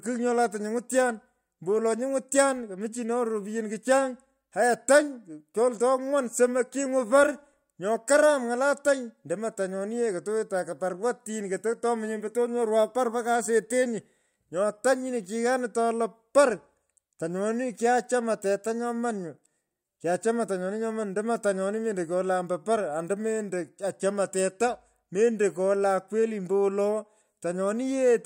kigh nyolata nyungwityan. Ombowolo nyunywityan komuchino ropyen kuchany. aya tany. kyolto ngwan. somok. kinywan par. Nyo karam ng’ala tany. ndomo tanyoni yee kotowetan kiparwatin kotomo tomonye ambo par mpaka asetenyi. nyo tany nyini kighanin to yala par. Tanyoni. kachaman teta nyoman nyuu. Kiachaman tanyoni nyoman. ndomo tanyoni mendo ombo kyolan par ando memdo kiachamn tea. mendo kolan kweli ombowolo. tanyani yee